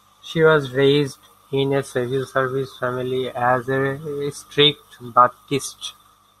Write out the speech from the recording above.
She was raised in a civil service family as a Strict Baptist.